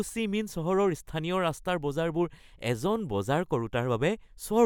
ছি Minh চহৰৰ স্থানীয় ৰাস্তাৰ বজাৰবোৰ এজন বজাৰ কৰোঁতাৰ বাবে